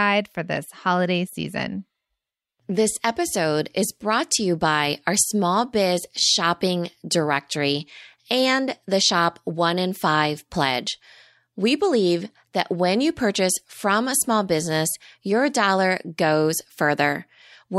guide for this holiday season. This episode is brought to you by our Small Biz Shopping Directory and the Shop 1 in 5 Pledge. We believe that when you purchase from a small business, your dollar goes further.